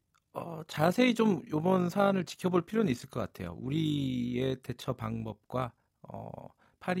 어, 자세히 좀 이번 사안을 지켜볼 필요는 있을 것 같아요. 우리의 대처 방법과 어,